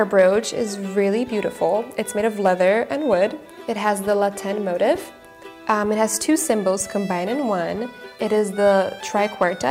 brooch is really beautiful. It's made of leather and wood. It has the La Tène motif. Um, it has two symbols combined in one. It is the triquetra